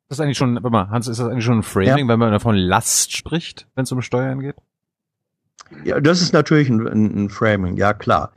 das eigentlich schon, warte mal, Hans, ist das eigentlich schon ein Framing, ja. wenn man davon Last spricht, wenn es um Steuern geht? Ja, das ist natürlich ein, ein Framing, ja klar.